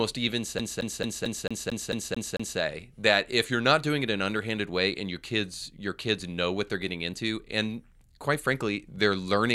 even say that if you're not doing it in an underhanded way and your kids your kids know what they're getting into and quite frankly they're learning